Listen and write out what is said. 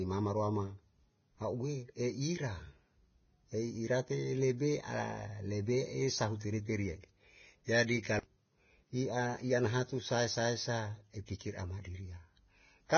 mama roa ma hau'e e ira ei ira te lebe ala lebe e sahu teri terie jadi i a ian hatu sae sae sa i pikir ama dirie